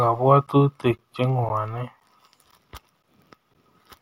kabwatutik chenwone